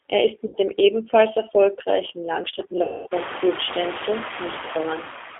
Er ist mit dem ebenfalls erfolgreichen Langstreckenläufer Kurt Stenzel nicht verwandt.